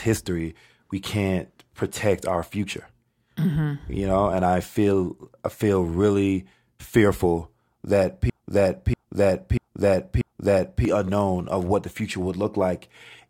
history we can't protect our future mm-hmm. you know and i feel i feel really fearful that people the unknown of what the future would look like